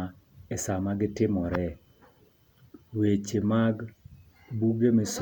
e sama gi timore. Weche mag buge